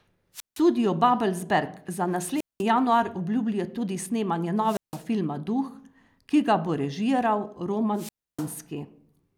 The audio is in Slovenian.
Studio Babelsberg za naslednji januar obljublja tudi snemanje filma Duh, ki ga bo režiral Roman Polanski.